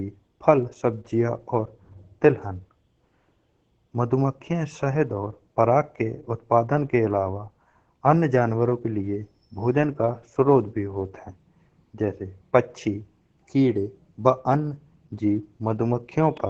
फल सब्जियाँ और तिलहन मधुमक्खियाँ शहद और पराग के उत्पादन के अलावा अन्य जानवरों के भोजन का स्रोत भी होत हइं। जैसे पच्ची कीड़े वा अन्य जीव मधुमक्खियों पर